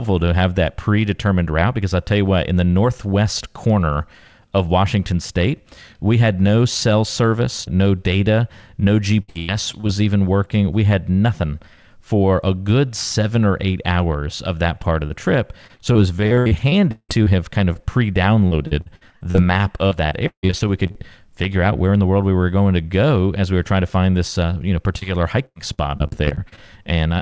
helpful to have that predetermined route because I tell you what, in the northwest corner of Washington State. We had no cell service, no data, no GPS was even working. We had nothing for a good seven or eight hours of that part of the trip. So it was very handy to have kind of pre downloaded the map of that area so we could figure out where in the world we were going to go as we were trying to find this uh, you know particular hiking spot up there. And I,